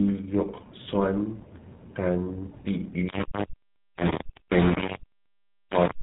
Yock Suan Tan Biyun and Stanley Toft